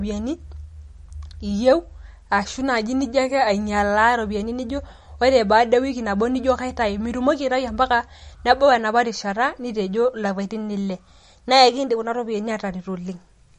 ropiyiani iyieu ashu nijo ake ainyalaa iropiyiani nijo ore baada ewiki nabo nijo kaitayu ,mitumoki aitayu ompaka nebau enapa rishata nitejo ilapaitin ile nee enkidim kuna ropiyiani aataret oleng .